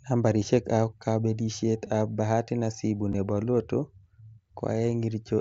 Nambarishekab kabilishet ab Bahati nasibu nebo Lotto koaengircho